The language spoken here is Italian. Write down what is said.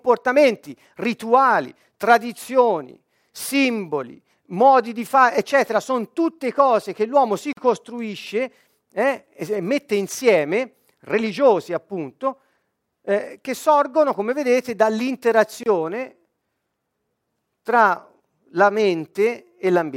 comportamenti, rituali, tradizioni, simboli, modi di fare, eccetera, sono tutte cose che l'uomo si costruisce eh, e mette insieme, religiosi appunto, eh, che sorgono, come vedete, dall'interazione tra la mente e